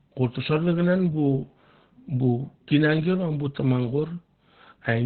gor ta sorveknan bu kina gor ma bu tama gor a e